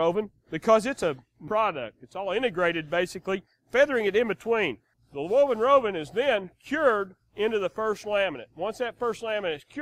roving because it's a product. It's all integrated basically, feathering it in between. The woven roving is then cured into the first laminate. Once that first laminate is